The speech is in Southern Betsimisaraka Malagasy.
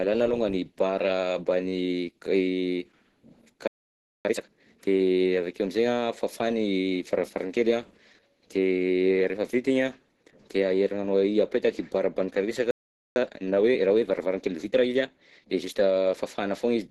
alana alongany ny bara mbany karetsaka, de avy akeo am'zegny an de fafana i varavarankely an, de rehefa vita igny an, de aherinagnao i apetaka i bara mbany karesaka, na hoe raha hoe varavarankely vitra izy an, de juste fafana foagna izy